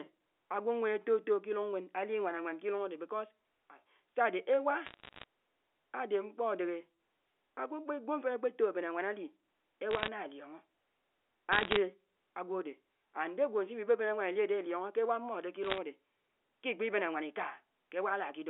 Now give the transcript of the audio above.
ágwò ñwén áfòtò kílùñ ñwén álíwanáwán kílùn ádé became, sádé éwá ádé mkpó ádéhé ágwò ágwòmféṉ ákpéfò ábén ánwán áli, éwá ánálíóñó ájíré ágwòdé, ándégwó ánsíwí bébén ánwán íli ádé álíóñó ké éwá mmódé kílùñ ádé kikpíbén ánwán íká kěwá álákidòm.